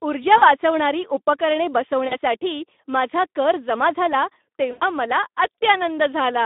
ऊर्जा वाचवणारी उपकरणे बसवण्यासाठी माझा कर जमा झाला तेव्हा मला अत्यानंद झाला.